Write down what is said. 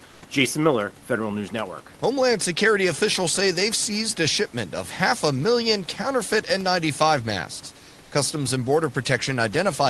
Jason Miller, Federal News Network. Homeland Security officials say they've seized a shipment of half a million counterfeit N95 masks. Customs and Border Protection identified